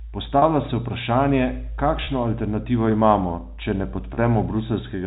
Postavlja se vprašanje, kakšno alternativo imamo, če ne podpremo bruseljskega